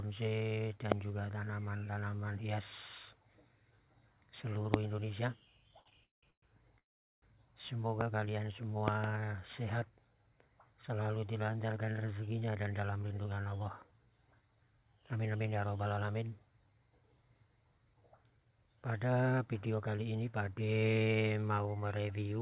bonsai dan juga tanaman-tanaman hias seluruh Indonesia? Semoga kalian semua sehat selalu dilancarkan rezekinya dan dalam lindungan Allah. Amin amin ya robbal alamin. Pada video kali ini Pade mau mereview